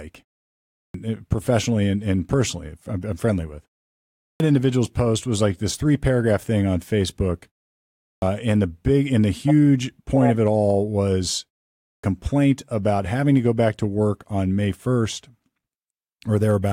like and, and uh, professionally and, and personally, I'm, I'm, friendly with. that individual's post was like this three paragraph thing on Facebook. Uh, and the big and the huge point of it all was complaint about having to go back to work on May 1st or thereabouts,